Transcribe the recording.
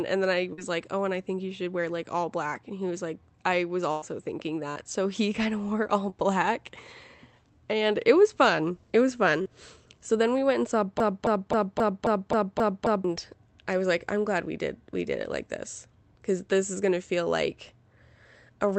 And then I was like, oh, and I think you should wear like all black. And he was like, I was also thinking that. So he kind of wore all black. And it was fun. It was fun. So then we went and saw And I was like, I'm glad we did we did it like this. Cause this is gonna feel like a